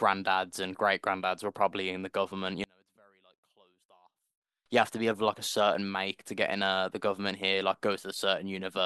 granddads and great granddads were probably in the government. You know, it's very like closed off. You have to be of like a certain make to get in uh, the government here, like go to the certain